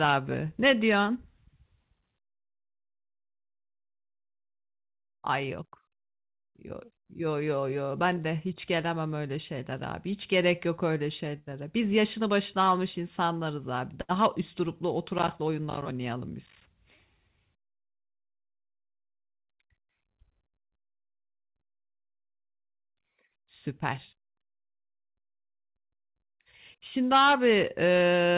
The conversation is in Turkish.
abi. Ne diyorsun? Ay yok. Yo yo yo yo ben de hiç gelemem öyle şeyler abi. Hiç gerek yok öyle şeylere. Biz yaşını başına almış insanlarız abi. Daha üsturuplu oturaklı oyunlar oynayalım biz. Süper. Şimdi abi e,